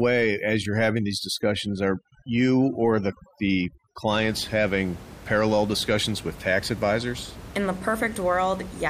way, as you're having these discussions, are you or the the clients having parallel discussions with tax advisors? In the perfect world,